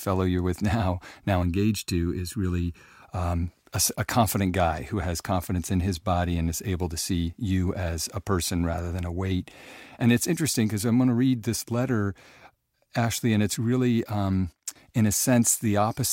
fellow you're with now, now engaged to, is really. Um, a, a, confident guy who has confidence in his body and is able to see you as a person rather than a weight. And it's interesting because I'm going to read this letter, Ashley, and it's really, um, in a sense, the opposite